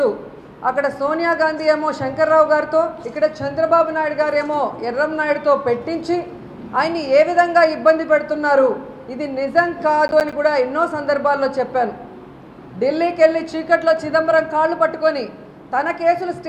అక్కడ సోనియా గాంధీ ఏమో శంకర్రావు గారితో ఇక్కడ చంద్రబాబు నాయుడు గారేమో ఎర్రం నాయుడుతో పెట్టించి ఆయన్ని ఏ విధంగా ఇబ్బంది పెడుతున్నారు ఇది నిజం కాదు అని కూడా ఎన్నో సందర్భాల్లో చెప్పాను ఢిల్లీకి వెళ్ళి చీకట్లో చిదంబరం కాళ్ళు పట్టుకొని తన కేసులు స్టే